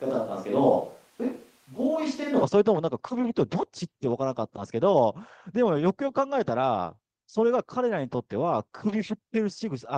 方だったんですけど、え合意してるのか、それともなんか首振ってどっちって分からなかったんですけど、でもよくよく考えたら、それが彼らにとっては首振ってる仕草、あ